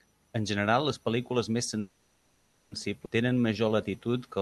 En general les pel·lícules més sensibles tenen major latitud